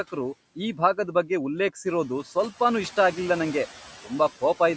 ಈ ಭಾಗದ್ ಬಗ್ಗೆ ಉಲ್ಲೇಖ್ಸಿರೋದು ಸ್ವಲ್ಪನೂ ಇಷ್ಟ ಆಗ್ಲಿಲ್ಲ ನಂಗೆ.. ತುಂಬಾ ಕೋಪ